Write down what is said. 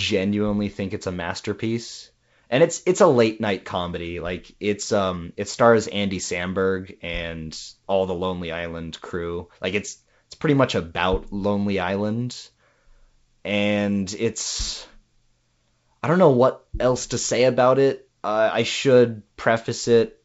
genuinely think it's a masterpiece. And it's it's a late night comedy. Like it's um it stars Andy Samberg and all the Lonely Island crew. Like it's it's pretty much about Lonely Island. And it's I don't know what else to say about it. Uh, I should preface it